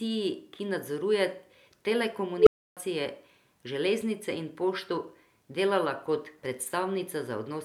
ki nadzoruje telekomunikacije, železnice in pošto, delala kot predstavnica za